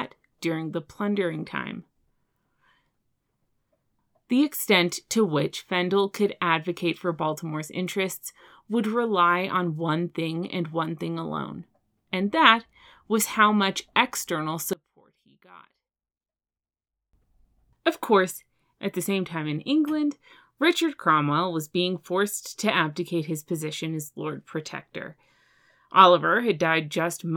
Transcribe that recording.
during the plundering time. The extent to which Fendall could advocate for Baltimore's interests would rely on one thing and one thing alone, and that was how much external support he got. Of course, at the same time in England, Richard Cromwell was being forced to abdicate his position as Lord Protector. Oliver had died just